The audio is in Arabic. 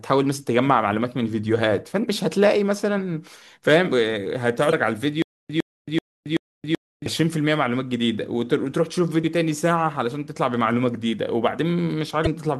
هتحاول مثلا تجمع معلومات من فيديوهات فأنت مش هتلاقي مثلا فاهم آه، هتقعد تتفرج على الفيديو 20% معلومات جديدة وت- وتروح تشوف فيديو تاني ساعة علشان تطلع بمعلومة جديدة وبعدين مش عارف عشان تطلع